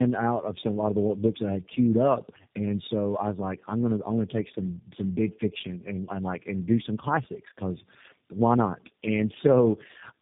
out of some a lot of the books I had queued up, and so I was like, I'm gonna I'm gonna take some some big fiction and, and like and do some classics because why not? And so